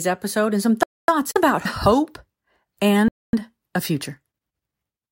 episode and some thoughts about hope and a future.